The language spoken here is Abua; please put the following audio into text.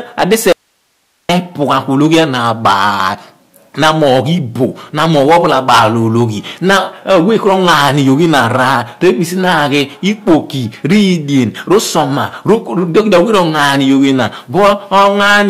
a diseph moogh epughan, na amoogh iboh, na a moogh ophalabaal olooghi, na awe̱ ku roghooghia ni yoogh ina raar, toro ekpisi na ghi ikpoki riidien rusuuma, rukuuru, iduon kuidi awe rongoaani yoogh ina, buo onghaa